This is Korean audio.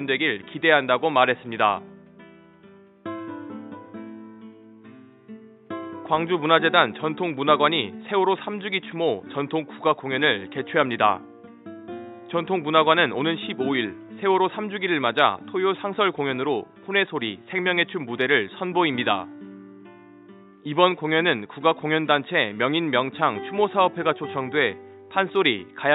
마련되길 기대한다고 말했습니다. 광주문화재단 전통문화관이 세월호 3주기 추모 전통 국악 공연을 개최합니다. 전통문화관은 오는 15일 세월호 3주기를 맞아 토요 상설 공연으로 혼의 소리, 생명의 춤 무대를 선보입니다. 이번 공연은 국가 공연단체 명인 명창 추모사업회가 초청돼 판소리, 가야금